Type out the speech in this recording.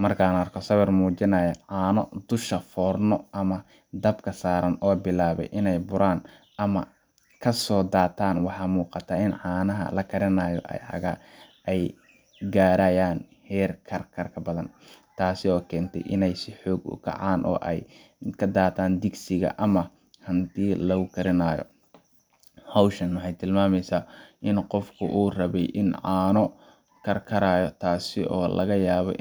Markaan arko sawir mujinayo canoo dusha forno ama dabka saraan oo bilabay inay buraan ama kasodataab waxa imugata in canaha lakarinayo ay garayaan her karkarka badan tasi oo kentay inay hoog ukacaan oo ay ladataan digsiga ama handi lagukarinayo, howshaan waxay tilmameysa in gofku uu rabay in cano karkaya taasi oo lagayawo